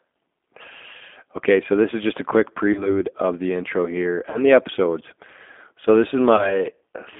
okay, so this is just a quick prelude of the intro here and the episodes. So, this is my